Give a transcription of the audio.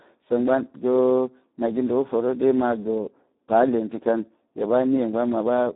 Sǝ mgban gǝ, nagi ndo fǝrǝ nǝ ma a gǝ taa lyenti kan, hye ɓa niyo mgban